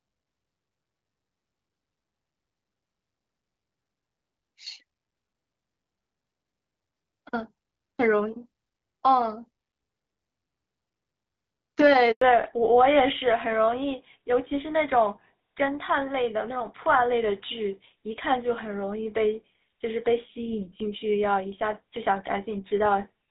嗯。很容易，嗯，对对，我我也是很容易，尤其是那种侦探类的那种破案类的剧，一看就很容易被就是被吸引进去，要一下就想赶紧知道